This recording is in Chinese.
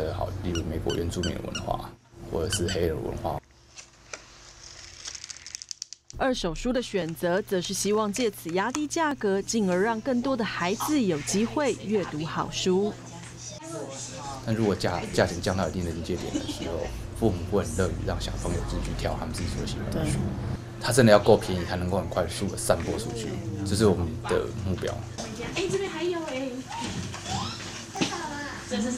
的好，例如美国原住民文化，或者是黑人文化。二手书的选择，则是希望借此压低价格，进而让更多的孩子有机会阅读好书。但如果价价钱降到一定的临界点的时候，父母会很乐于让小朋友自己去挑他们自己喜欢的书。它真的要够便宜，才能够很快速的散播出去，这是我们的目标。哎，这边还有哎，太好了，这是什